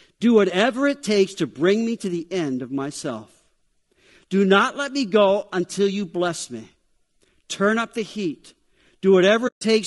do whatever it takes to bring me to the end of myself. Do not let me go until you bless me. Turn up the heat. Do whatever takes